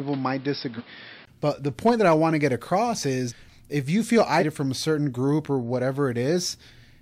people might disagree. But the point that I want to get across is, if you feel isolated from a certain group or whatever it is,